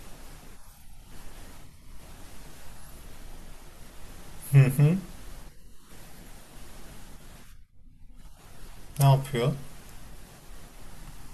hı. hı. Ne yapıyor?